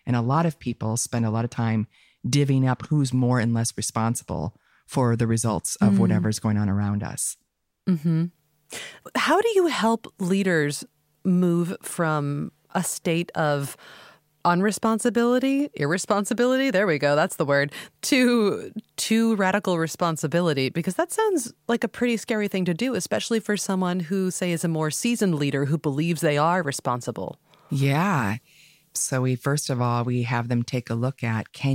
And a lot of people spend a lot of time divvying up who's more and less responsible for the results of mm. whatever's going on around us. Mm-hmm. How do you help leaders move from a state of unresponsibility, irresponsibility, there we go, that's the word, to to radical responsibility because that sounds like a pretty scary thing to do especially for someone who say is a more seasoned leader who believes they are responsible. Yeah. So we first of all we have them take a look at can